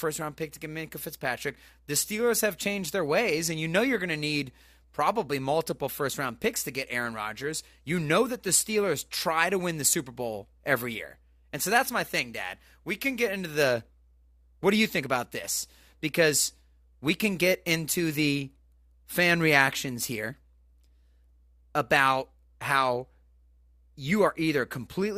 first round pick to get Minkah Fitzpatrick. The Steelers have changed their ways, and you know you're going to need probably multiple first round picks to get Aaron Rodgers. You know that the Steelers try to win the Super Bowl every year. And so that's my thing, Dad. We can get into the what do you think about this? Because we can get into the fan reactions here about how you are either completely